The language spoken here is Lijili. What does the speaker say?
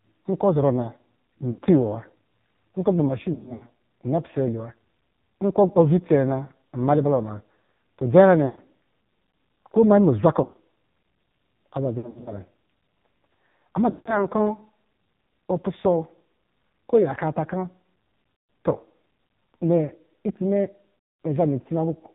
nkɔ̄ ɔ zɔrɔ na ntɔ iwɔ wa, nkɔ̄ ɔ gbaa ma mashine dɔ̄ na nna pisɛ nyɛ lo wa, nkɔ̄ azwe nwa nnɛ na nna. lubala nyɛlo wa dzanyɛ nyra nnɛ ko manyi muzwa kɔ̄ azaa dza nyɛnyra zuzwa na ama kɔ̄ ɔ pisɔɔ kɔ̄ yaka ta kɔ̄ to mɛ itsi mɛ, mɛ zan nitsi ma